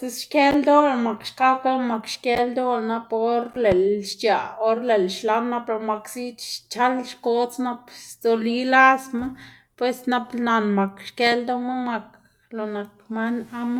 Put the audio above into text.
xkë ldoꞌlá mak xkakga lëꞌ mak xkë ldoꞌlá, nap or lëꞌlá xc̲h̲aꞌ, or lëꞌlá xlan nap lëꞌ mak ziꞌd xchal xkodz, nap sdzuli lasma pues nap nan mak xkë ldoꞌma mak lo nak man amo